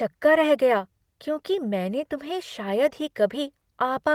रह गया क्योंकि मैंने तुम्हें शायद ही कभी आपा